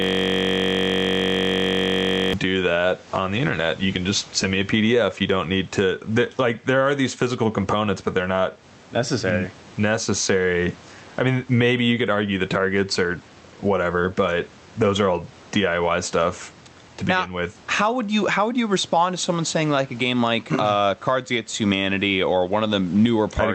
do that on the internet you can just send me a pdf you don't need to like there are these physical components but they're not necessary necessary. I mean, maybe you could argue the targets or whatever, but those are all DIY stuff to now, begin with. How would you how would you respond to someone saying like a game like uh, Cards Against Humanity or one of the newer party